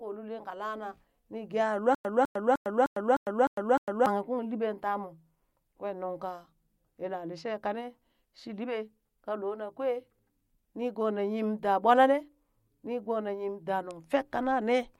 koo lulin ka lana ni gee aa luang manghe ung liɓeen tamoo kwee nuŋ ka yelalishee ka ne shi liɓee, ka loona kwee, niigoo na yim daa ɓwalale nigoo na yim daa nuŋ fek kananee,